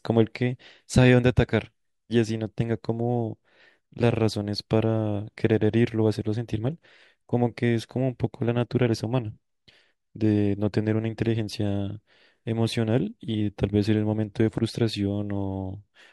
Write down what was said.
como el que sabe dónde atacar y así no tenga como las razones para querer herirlo o hacerlo sentir mal, como que es como un poco la naturaleza humana de no tener una inteligencia emocional y tal vez en el momento de frustración o,